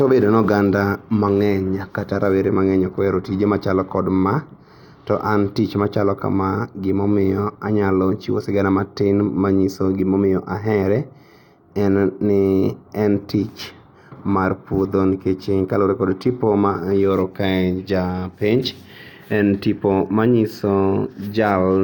katobedo noganda mang'eny kata rawere mang'eny okoero tije machalo kod maa. To an tich machalo kama gimomiyo anyalo chiwo sigana matin manyiso gimomiyo ahere. En ni en tich mar puodho nikech kalure kod tipo mioro kae japenj, en tipo manyiso jalno